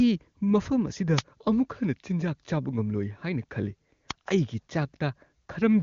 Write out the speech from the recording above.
ꯑꯩ ꯃꯐꯝ ꯑꯁꯤꯗ ꯑꯃꯨꯛ ꯍꯟꯅ ꯆꯤꯟꯖꯥꯛ ꯆꯥꯕ ꯉꯝꯂꯣꯏ ꯍꯥꯏꯅ ꯈꯜꯂꯤ, ꯑꯩꯒꯤ ꯆꯥꯛꯇ ꯈꯔꯝꯕꯤ